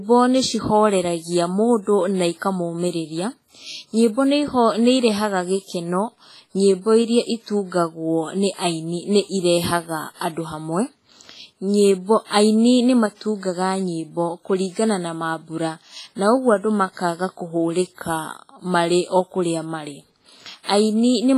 nĩ cihoreragia mũndũ na ikamũmĩrĩria. Nyĩmbo nĩ iho, nĩ irehaga gĩkeno, nyĩmbo iria itungagwo nĩ aini nĩ irehaga andũ hamwe. Nyĩmbo, aini nĩ matungaga nyĩmbo kũringana na mambũra na ũguo andũ makaga kũhũrĩka marĩ o kũrĩa marĩ. Aini nĩ